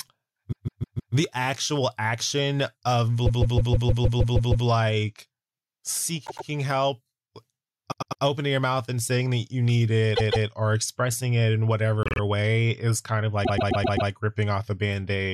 the actual action of like seeking help, opening your mouth and saying that you need it or expressing it in whatever way is kind of like ripping off a band aid